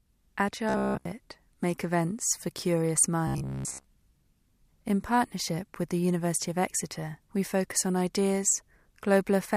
Agile Rabbit make events for curious minds. In partnership with the University of Exeter, we focus on ideas, global